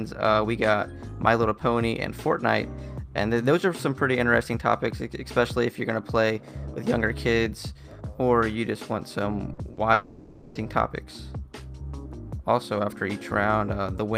uh, we got My Little Pony and Fortnite, and th those are some pretty interesting topics, especially if you're going to play with younger kids or you just want some wild, topics. Also, after each round, uh, the